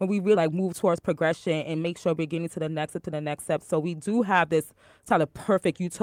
when we really like move towards progression and make sure we're getting to the next step to the next step so we do have this sort of perfect utopia